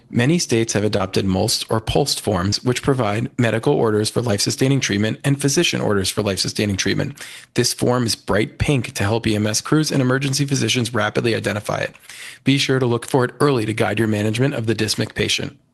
Many states have adopted MOLST or POLST forms, which provide medical orders for life sustaining treatment and physician orders for life sustaining treatment. This form is bright pink to help EMS crews and emergency physicians rapidly identify it. Be sure to look for it early to guide your management of the dyspneic patient.